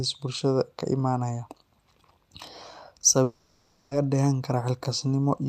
bulshada ka imaanaya. Sawirkan laga dheehan karaa xilkasnimo